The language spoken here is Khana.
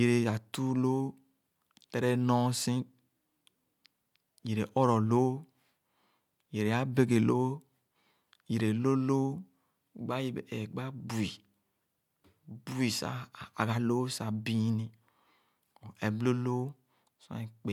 Õ-yere atuu loo, tere nɔɔ si, yere ɔrɔ loo, yere abege loo, yere loh loo, gba yibe ẽẽ gba bu-i. Bu-i sah ã ãgãloo sah biini, õ-ep lõh loo, sor